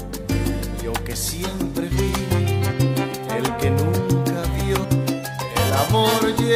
Yo que siempre fui el que nunca vio el amor